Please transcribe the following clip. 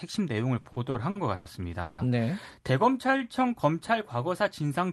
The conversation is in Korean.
핵심 내용을 보도를 한 것 같습니다. 네. 대검찰청 검찰 과거사